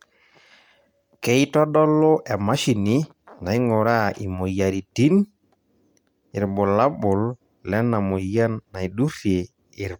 keitodolu emashini naing'uraa imoyianritin ilbulabol lena moyian naidurie